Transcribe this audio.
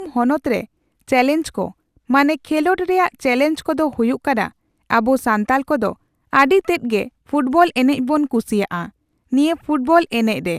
ᱦᱚᱱᱚᱛ ᱨᱮ ᱪᱮᱞᱮᱧᱡ ᱠᱚ, ᱢᱟᱱᱮ ᱠᱷᱮᱸᱞᱳᱰ ᱨᱮᱭᱟᱜ ᱪᱮᱞᱮᱧᱡ ᱠᱚᱫᱚ ᱦᱩᱭᱩᱜ ᱠᱟᱱᱟ, ᱟᱵᱩ ᱥᱟᱱᱛᱟᱞ ᱠᱚᱫᱚ ᱟᱰᱤ ᱛᱮᱫ ᱜᱮ ᱯᱷᱩᱴᱵᱚᱞ ᱮᱱᱮᱡ ᱵᱩᱱ ᱠᱩᱥᱤᱭᱟᱼᱟ᱾ ᱱᱤᱭᱟᱹ ᱯᱷᱩᱴᱵᱚᱞ ᱮᱱᱮᱡ ᱨᱮ